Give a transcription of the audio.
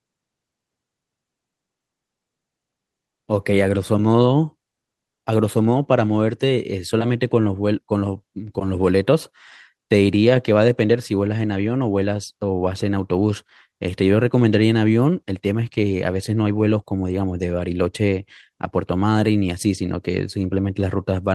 ok, a grosso modo, A grosso modo, para moverte eh, solamente con los, vuel- con los, con los boletos, te diría que va a depender si vuelas en avión o vuelas o vas en autobús. Este, yo recomendaría en avión. El tema es que a veces no hay vuelos como, digamos, de Bariloche a Puerto Madryn ni así, sino que simplemente las rutas van